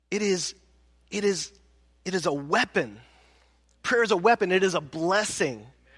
it is, it, is, it is a weapon. Prayer is a weapon, it is a blessing